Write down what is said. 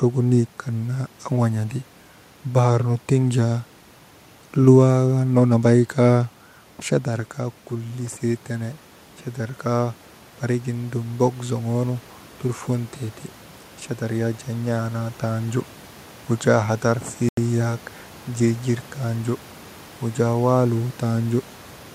kodrogu niyek kan naa oŋin̰andi. Bahar nu tiŋ jaa luwaanu nambay kaa, chadar kaa kullisir tene, chadar kaa barigin dum mbok zoŋoonu turfontee ti. Chadar yak jaa n̰aa naa taanju, wujaa hadar sii yaak jirjir tanju, wujaa, waaluu taanju,